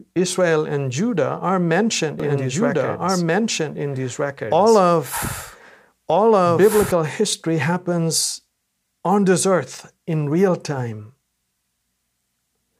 Israel and Judah are mentioned in these records. All of biblical history happens on this earth in real time